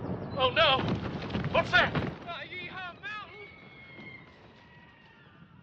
Oh no! What's that? Uh, Yeehaw Mountain!